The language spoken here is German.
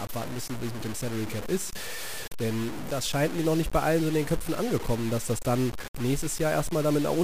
abwarten müssen, wie es mit dem Salary Cap ist. Denn das scheint mir noch nicht bei allen so in den Köpfen angekommen, dass das dann nächstes Jahr erstmal damit nach